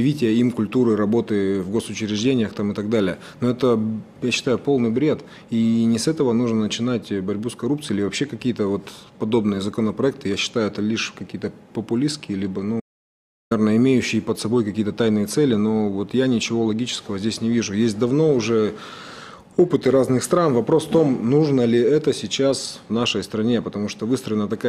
привитие им культуры работы в госучреждениях там и так далее. Но это, я считаю, полный бред. И не с этого нужно начинать борьбу с коррупцией или вообще какие-то вот подобные законопроекты. Я считаю, это лишь какие-то популистские, либо, ну, наверное, имеющие под собой какие-то тайные цели. Но вот я ничего логического здесь не вижу. Есть давно уже опыты разных стран. Вопрос в том, нужно ли это сейчас в нашей стране, потому что выстроена такая